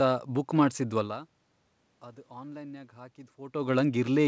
book ಮಾಡ್ಸಿದ್ವಲಾ ಅದ್ ಆನ್ಲೈನ್ನ್ಯಾಗ್ ಹಾಕಿದ್ ಫೋಟೊಗಳ್ಹಂಗ್ ಇರ್ಲೇಇಲ್ಲಾ,